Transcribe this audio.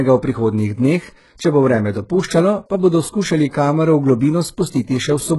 v prihodnjih dneh, če bo vreme dopuščalo, pa bodo skušali kamero v globino spustiti še v